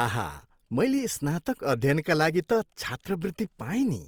आहा, मैले स्नातक अध्ययनका लागि त छात्रवृत्ति पाएँ नि।